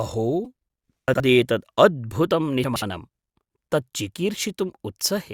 अहो, तदेतद् अद्भुतं निशमनम्। तत् चिकीर्षितुम् उत्सहे।